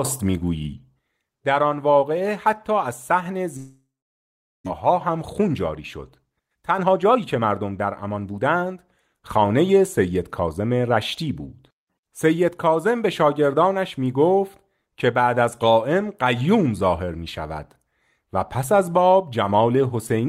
میگویی در آن واقعه حتی از صحن زیارتگاه ها هم خون جاری شد تنها جایی که مردم در امان بودند خانه سید کازم رشتی بود سید کازم به شاگردانش میگفت که بعد از قائم قیوم ظاهر می شود و پس از باب جمال حسینی